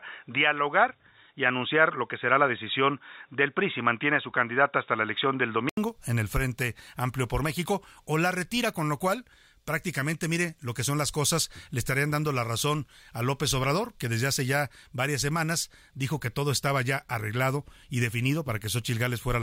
dialogar y anunciar lo que será la decisión del PRI, si mantiene a su candidata hasta la elección del domingo en el Frente Amplio por México o la retira, con lo cual prácticamente, mire, lo que son las cosas, le estarían dando la razón a López Obrador, que desde hace ya varias semanas dijo que todo estaba ya arreglado y definido para que Xochitl Gales fuera